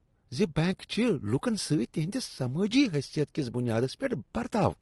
ز بینک چھ لوکن سۭتۍ تہنٛدِس سمٲجی حیثیت کس بنیادس پیٹھ برتاؤ